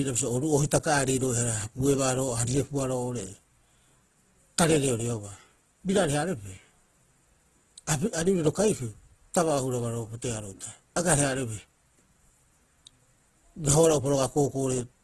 bisioba, oru'oo hitaka aareiroehara hariepua hapuebaa oo'ore e. Tare reoreobaa, biraareha arepehe? Aru ure ro kaipeu? Ta baa'oohuraba bo teaaro'ita. Agaareha arebehe. A raoara'upa roga'a kookoore